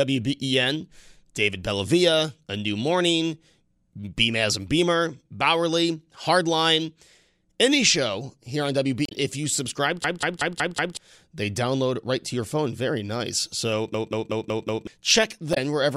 WBEN David Bellavia, A New Morning, Beamaz and Beamer, Bauerle, Hardline, any show here on WBEN. if you subscribe They download right to your phone. Very nice. So check that again, wherever